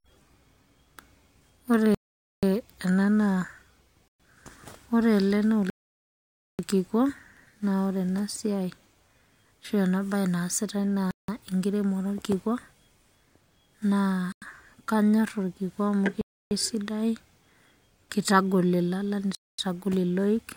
Ore ena naa .... ore ele naa orkikwa, naa ore ena siai ashu ore ena bae naasitai naa enkiremore orkikwa, naa kanyorr orkikwa amuu kesidai, kitagol ilala nitagol iloik,